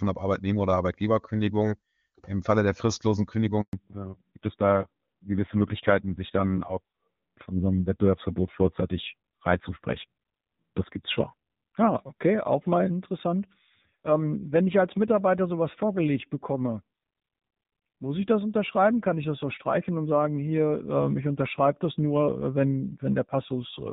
ob Arbeitnehmer- oder Arbeitgeberkündigung. Im Falle der fristlosen Kündigung äh, gibt es da gewisse Möglichkeiten, sich dann auch von so einem Wettbewerbsverbot vorzeitig freizusprechen. Das gibt's schon. Ah, okay, auch mal interessant. Ähm, wenn ich als Mitarbeiter sowas vorgelegt bekomme, muss ich das unterschreiben? Kann ich das doch streichen und sagen, hier, ähm, ich unterschreibe das nur, äh, wenn, wenn der Passus äh,